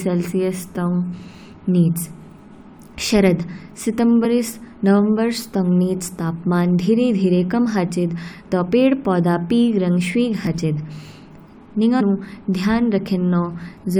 सेलसियस तंग निच। शरद, सितंबर ईस नवंबर तंग निच, तापमान धीरे धीरे कम हाचिद, पेड़ पौधे पीग रंग शवीग हाचिद। निंगानु ध्यान रखेन्नौ